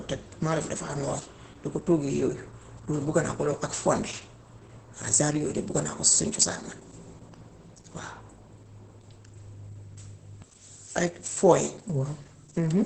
bu toj. Maalo bi dafaa nooy, du ko toggee yooyu. Loolu bugga naa ko loolu ak fonde. genre yooyu de bugga naa ko suñ cosaan man waaw. Ay fooy